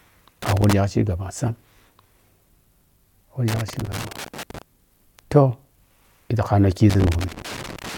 a wurghi ka chigaba sam wurghi ka chingaba toh isi khana ki zun